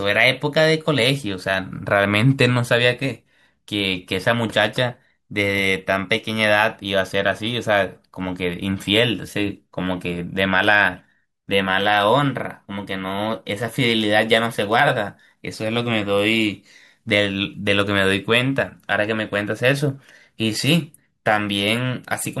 era época de colegio. O sea, realmente no sabía que, que, que esa muchacha de tan pequeña edad iba a ser así. O sea, como que infiel, sí, como que de mala, de mala honra. Como que no, esa fidelidad ya no se guarda. Eso es lo que me doy, del, de lo que me doy cuenta. Ahora que me cuentas eso. Y sí, también, así